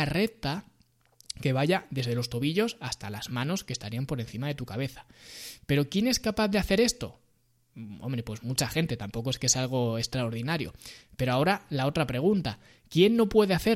recta que vaya desde los tobillos hasta las manos que estarían por encima de tu cabeza. Pero ¿quién es capaz de hacer esto? Mm, hombre, pues mucha gente, tampoco es que es algo extraordinario. Pero ahora la otra pregunta, ¿quién no puede